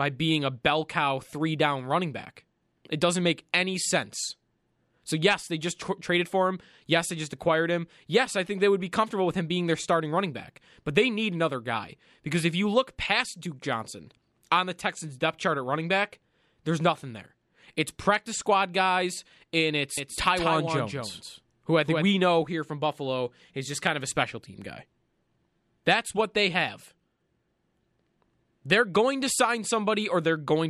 by being a bell cow three down running back. It doesn't make any sense. So, yes, they just tr- traded for him. Yes, they just acquired him. Yes, I think they would be comfortable with him being their starting running back. But they need another guy. Because if you look past Duke Johnson, on the Texans depth chart at running back, there's nothing there. It's practice squad guys, and it's Taiwan Jones, who I think we know here from Buffalo is just kind of a special team guy. That's what they have. They're going to sign somebody or they're going